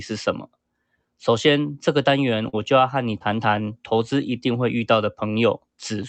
是什么。首先，这个单元我就要和你谈谈投资一定会遇到的朋友——指